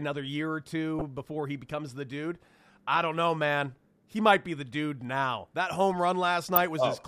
another year or two before he becomes the dude. I don't know, man. He might be the dude now. That home run last night was oh. as